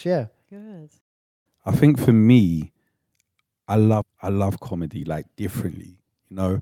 Yeah. Good. I think for me, I love I love comedy like differently, you know.